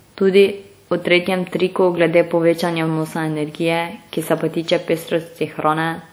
Tudi o tretjem triku glede povečanja vnosa energije, ki se pa tiče pestrosti hrane,